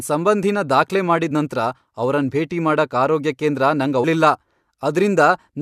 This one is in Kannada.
ಸಂಬಂಧಿನ ದಾಖ್ಲೆ ಮಾಡಿದ್ ನಂತ್ರ ಅವರನ್ ಭೇಟಿ ಮಾಡಕ್ ಆರೋಗ್ಯ ಕೇಂದ್ರ ನಂಗ್ ಕೊಡ್ಲಿಲ್ಲ. ಅದ್ರಿಂದ